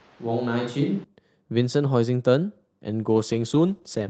Wong Nai Chin Vincent Hoisington and Goh Heng Soon Sam